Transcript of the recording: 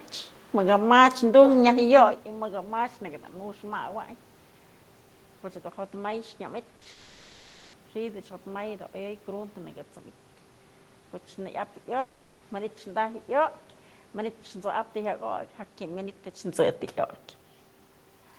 makamach dun yajyoy y makama naka nux mawaynkoch dun jotmay nyamech, xidëch jotmay ayoy krundë të nëkë t'sëmytyë, koch nayap manytë daj yokë, manytë t'suap të jyak yokë, jak të myënytë t'si të jyak okyë,